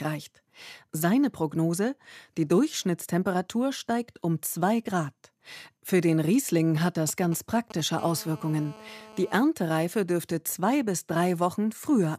reicht. Seine Prognose, die Durchschnittstemperatur steigt um 2 Grad. Für den Riesling hat das ganz praktische Auswirkungen. Die Erntereife dürfte zwei bis drei Wochen früher